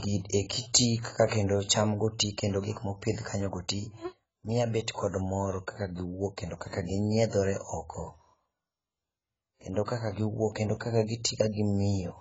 eki tii ka kendo cham go tii kendo gik mopidh kanyo go tii, miya abet kod mor kaka giwuok kendo kaka ginyiedhore oko kendo kaka giwuok kendo kaka gitii ka gimiyo